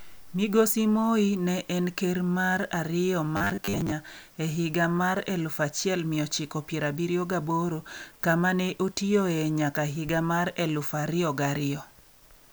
Migosi Moi ne en ker mar ariyo mar Kenya e higa mar 1978 kama ne otiyoe nyaka higa mar 2002.